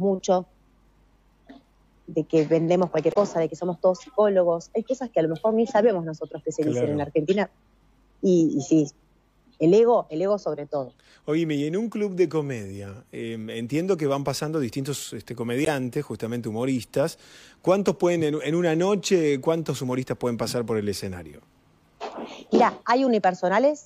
mucho, de que vendemos cualquier cosa, de que somos todos psicólogos. Hay cosas que a lo mejor ni sabemos nosotros que se dicen en Argentina. Y, sí, el ego, el ego sobre todo. Oíme, y en un club de comedia, em, entiendo que van pasando distintos este, comediantes, justamente humoristas. ¿Cuántos pueden, en, en una noche, cuántos humoristas pueden pasar por el escenario? Mira, hay unipersonales.